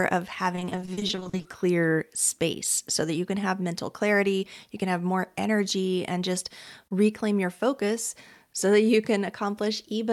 of having a visually clear space so that you can have mental clarity, you can have more energy, and just reclaim your focus so that you can accomplish even